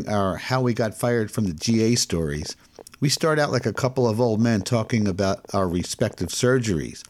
our how we got fired from the GA stories, we start out like a couple of old men talking about our respective surgeries.